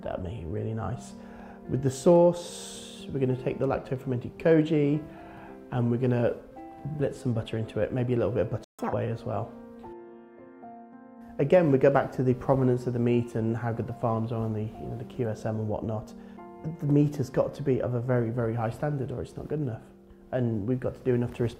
that'd be really nice. With the sauce, we're going to take the lacto-fermented koji and we're going to blitz some butter into it, maybe a little bit of buttermilk whey as well. Again, we go back to the provenance of the meat and how good the farms are and the, you know, the QSM and whatnot the meat has got to be of a very, very high standard or it's not good enough. And we've got to do enough to respect